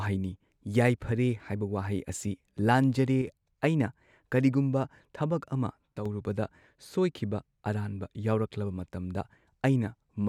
ꯋꯥꯍꯩꯅꯤ ꯌꯥꯏꯐꯔꯦ ꯍꯥꯏꯕ ꯋꯥꯍꯩ ꯑꯁꯤ ꯂꯥꯟꯖꯔꯦ ꯑꯩꯅ ꯀꯔꯤꯒꯨꯝꯕ ꯊꯕꯛ ꯑꯃ ꯇꯧꯔꯨꯕꯗ ꯁꯣꯏꯈꯤꯕ ꯑꯔꯥꯟꯕ ꯌꯥꯎꯔꯛꯂꯕ ꯃꯇꯝꯗ ꯑꯩꯅ